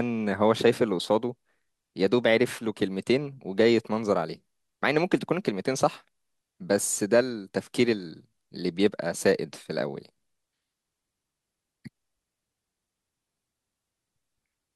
لأن هو شايف اللي قصاده يا دوب عرف له كلمتين وجاي يتمنظر عليه مع ان ممكن تكون الكلمتين صح بس ده التفكير ال- اللي بيبقى سائد في الاول